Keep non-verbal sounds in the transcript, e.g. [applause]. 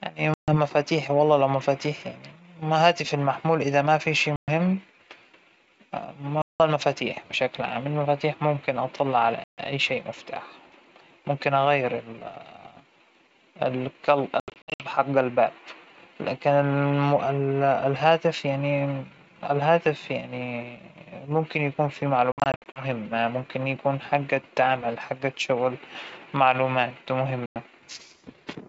ما بختار أفقد لا هاتفى ولا مفاتيحى، هذا معناه أصلاً إنى شخص مو مركز مو مصحصح لحاله، كيف أضيع مفاتيحى ل أضيع الجوال تبعى، لا هذا ولا هذا طبعاً ، اش [hesitation] بس خلينا نحكى أن أضعف الإيمان يوم أضيع شى، أعتقد أن المفاتيح سهل بسيط ان أحنا نرجعها، لكن الجوال والمعلومات اللى على الجوال صعبة